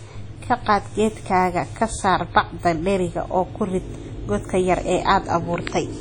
"Ka qaad geedkaaga, ka saar bacda dheriga oo ku rid godka yar ee aad abuurtay."